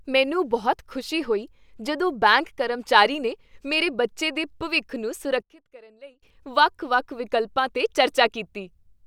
ਮੈਨੂੰ ਬਹੁਤ ਖੁਸ਼ੀ ਹੋਈ ਜਦੋਂ ਬੈਂਕ ਕਰਮਚਾਰੀ ਨੇ ਮੇਰੇ ਬੱਚੇ ਦੇ ਭਵਿੱਖ ਨੂੰ ਸੁਰੱਖਿਅਤ ਕਰਨ ਲਈ ਵੱਖ ਵੱਖ ਵਿਕਲਪਾਂ 'ਤੇ ਚਰਚਾ ਕੀਤੀ